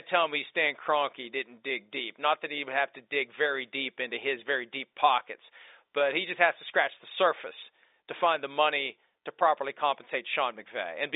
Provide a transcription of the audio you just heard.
tell me Stan Kroenke didn't dig deep. Not that he'd have to dig very deep into his very deep pockets, but he just has to scratch the surface to find the money to properly compensate Sean McVay. And